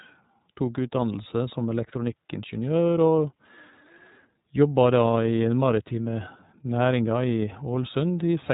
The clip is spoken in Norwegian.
Tok utdannelse som elektronikkingeniør og jobba da i den maritime næringa i Ålesund i